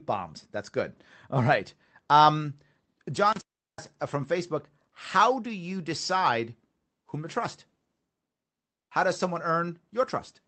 bombs. That's good. All right. Um, John uh, from Facebook, "How do you decide whom to trust? How does someone earn your trust?"